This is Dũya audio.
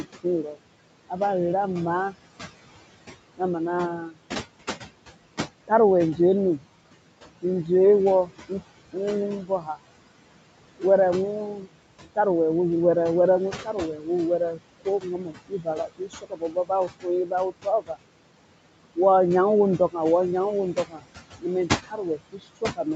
tsi vrhɔ nga ba rherha maa na mana tarh uwɛ dzowe num dzowe wɔ nu mbɔ ha wɛrhe ngɔ tarh uwe uwu wɛ rhe wɛrhe ngo tarh uwɛ wu wɛdɛ ko nganɔ ki shookambɔ mbɔ ba awu tɔnyin ba tɔvaa wɔ nyangu wu dokanga wɔ nyangu wu dɔku nga nu mɛn tarh uwɛ kishooka mɛn